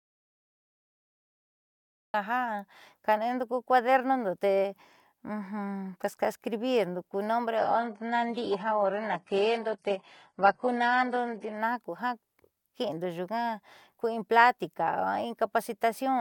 ja kaane'endo ku cuadernondo tee ka escribindo ku nombre anaandi'i ja hore 'endo tee vaa kuuna'ando nakoja ki'indo nyuuka kuee in plática a in capacitación